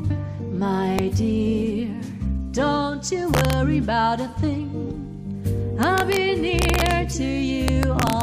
My dear, don't you worry about a thing. I'll be near to you all